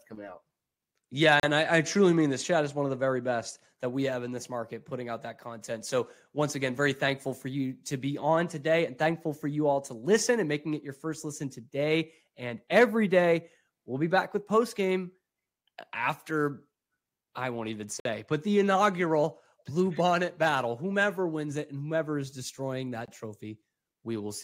coming out. Yeah, and I, I, truly mean this. Chad is one of the very best that we have in this market putting out that content. So, once again, very thankful for you to be on today and thankful for you all to listen and making it your first listen today and every day. We'll be back with post game after, I won't even say, but the inaugural Blue Bonnet battle. Whomever wins it and whoever is destroying that trophy, we will see